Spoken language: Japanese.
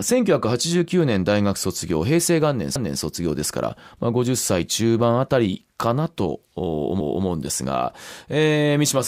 1989年大学卒業平成元年卒業ですから、まあ、50歳中盤あたりかなと思うんですが、えー、三島